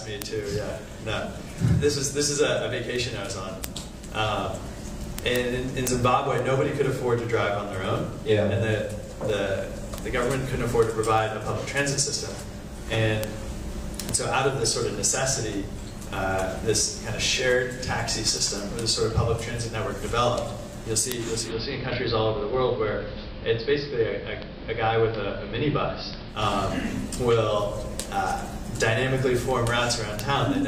me to. Yeah, no. This is this is a, a, vacation I was on. Um, and in, in, Zimbabwe, nobody could afford to drive on their own. Yeah. And the, the, the government couldn't afford to provide a public transit system. And so out of this sort of necessity, uh, this kind of shared taxi system or this sort of public transit network developed, you'll see you'll see in countries all over the world where it's basically a, a, a guy with a, a minibus um, will uh, dynamically form routes around town. They